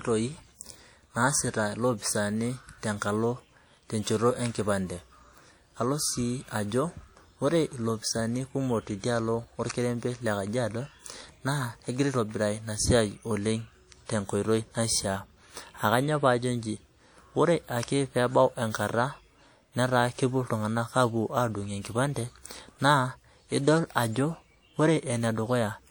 nkoitoi naasipa ilopisaani tenchoto enkipante ,alo sii ajo ore ilopisaani kumok tidialo orkerembe lekajiado naa kegirae aitobiraa ina siai oleng tenkoitoi naishaa ,aa kainyoo pee ajo inji ,ore ake pee ebau enkata netaa kepuo iltunganak apuo adung enkipante, naa idol ajo ore ene dukuya